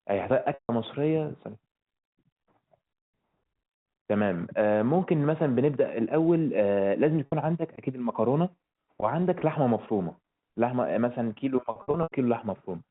يعني يعتبر اكله مصريه تمام آه، ممكن مثلا بنبدأ الأول آه، لازم يكون عندك أكيد المكرونة وعندك لحمة مفرومة لحمة آه، مثلا كيلو مكرونة وكيلو لحمة مفرومة